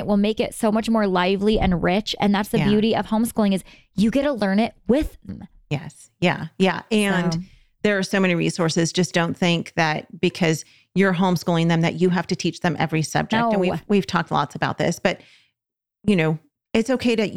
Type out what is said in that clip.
it will make it so much more lively and rich. And that's the yeah. beauty of homeschooling is you get to learn it with them. Yes. Yeah. Yeah. And so there are so many resources. Just don't think that because you're homeschooling them that you have to teach them every subject. No. And we've we've talked lots about this, but you know, it's okay to